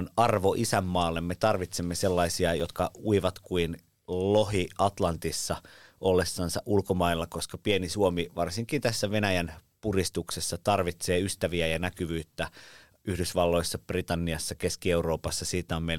on arvo isänmaalle. Me tarvitsemme sellaisia, jotka uivat kuin lohi Atlantissa ollessansa ulkomailla, koska pieni Suomi, varsinkin tässä Venäjän puristuksessa, tarvitsee ystäviä ja näkyvyyttä Yhdysvalloissa, Britanniassa, Keski-Euroopassa. Siitä on meille